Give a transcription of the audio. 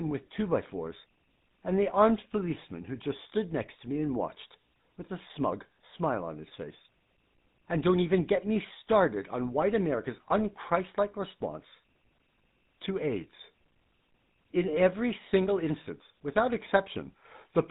with two by fours, and the armed policeman who just stood next to me and watched, with a smug smile on his face. And don't even get me started on white America's unchristlike response to AIDS. In every single instance, without exception, the